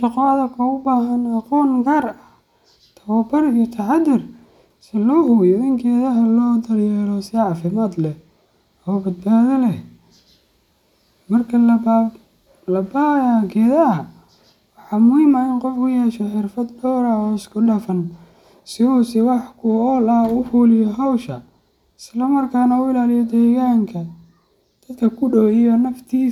shaqo adag oo u baahan aqoon gaar ah, tababar, iyo taxadar si loo hubiyo in geedaha loo daryeelo si caafimaad leh oo badbaado leh. Marka la labayo geedaha, waxaa muhiim ah in qofku yeesho xirfado dhowr ah oo isku dhafan si uu si wax ku ool ah u fuliyo hawsha, isla markaana u ilaaliyo deegaanka, dadka ku dhow, iyo naftiisa.